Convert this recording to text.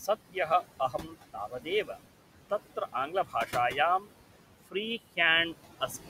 सद्यः अहं तावदेव तत्र आङ्ग्लभाषायां फ़्रीह्याण्ड् अस्मि